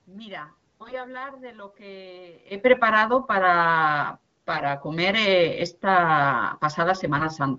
Mira, voy a hablar de lo que he preparado para, para comer eh, esta pasada Semana Santa.